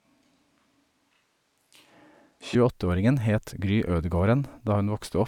28-åringen het Gry Ødegaarden da hun vokste